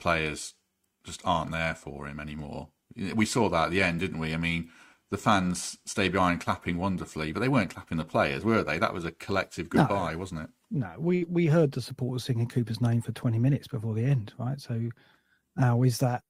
players just aren't there for him anymore. We saw that at the end, didn't we? I mean, the fans stayed behind clapping wonderfully, but they weren't clapping the players, were they? That was a collective goodbye, no, wasn't it? No, we, we heard the supporters singing Cooper's name for 20 minutes before the end, right? So now is that